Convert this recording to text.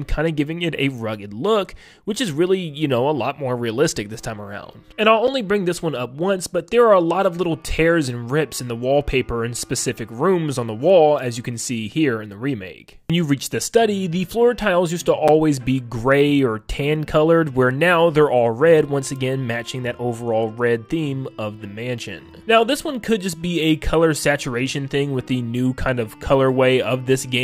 kind of giving it a rugged look, which is really, you know, a lot more realistic this time around. And I'll only bring this one up once, but there are a lot of little tears and rips in the wallpaper in specific rooms on the wall, as you can see here in the remake. When you reach the study, the floor tiles used to always be gray or tan colored, where now they're all red, once again matching that overall red theme of the mansion. Now, this one could just be a color saturation thing with the new kind of colorway of this game